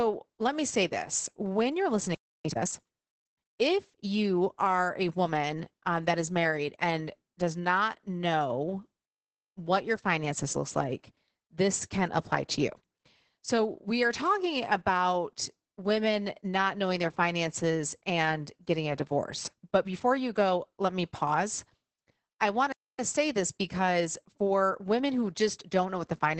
So let me say this when you're listening to this, if you are a woman um, that is married and does not know what your finances looks like, this can apply to you. So we are talking about women not knowing their finances and getting a divorce. But before you go, let me pause I want to say this because for women who just don't know what the